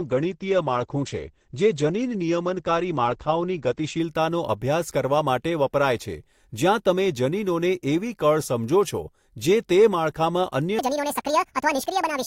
ગણિતીય માળખું છે જે જનીન નિયમનકારી માળખાઓની ગતિશીલતાનો અભ્યાસ કરવા માટે વપરાય છે, જ્યાં તમે જનીનોને એવી કળ સમજો છો જે તે માળખામાં અન્ય જનીનોને સક્રિય અથવા નિષ્ક્રિય બનાવી